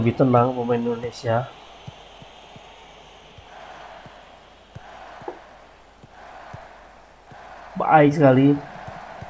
lebih tenang pemain Indonesia. Baik sekali.